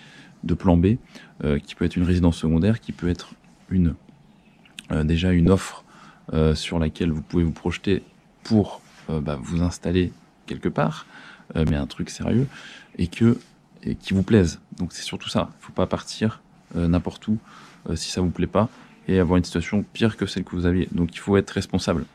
de plan B qui peut être une résidence secondaire, qui peut être une euh, déjà une offre euh, sur laquelle vous pouvez vous projeter pour euh, bah, vous installer quelque part, mais un truc sérieux, et, que, qui vous plaise. Donc c'est surtout ça, il ne faut pas partir n'importe où si ça ne vous plaît pas, et avoir une situation pire que celle que vous aviez. Donc il faut être responsable.